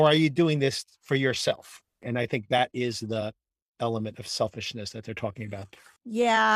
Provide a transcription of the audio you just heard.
are you doing this for yourself? And I think that is the element of selfishness that they're talking about. Yeah,